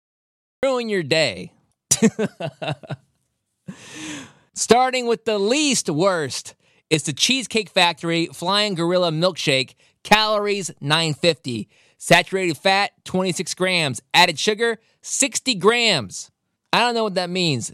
ruin your day. Starting with the least worst, is the Cheesecake Factory Flying Gorilla Milkshake, calories 950. Saturated fat, 26 grams. Added sugar, 60 grams. I don't know what that means,